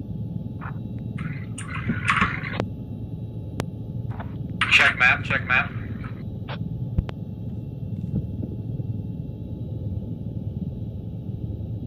Check map, check map.